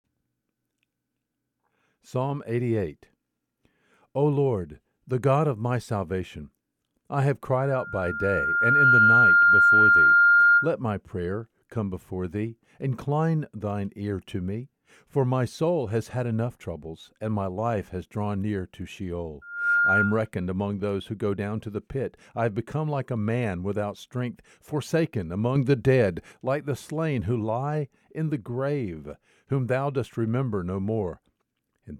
Psalm 88 O Lord, the God of my salvation, I have cried out by day and in the night before thee. Let my prayer come before thee. Incline thine ear to me. For my soul has had enough troubles, and my life has drawn near to Sheol. I am reckoned among those who go down to the pit. I have become like a man without strength, forsaken among the dead, like the slain who lie in the grave, whom thou dost remember no more and